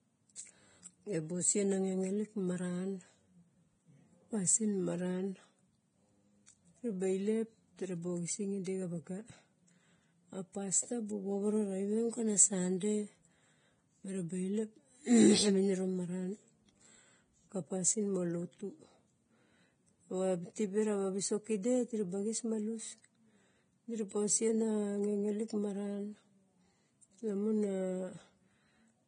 Em bosen lok cecelek maran, pasin maman diraba elep diraba orec eda kavaga a pastor bu vovoro nave em ka na sunday merabaxlep a viniro mamara ka pasim moga lotu, rawa tiba mara visok kede dirava kis malus diraba orsen a cecelek marn lamon a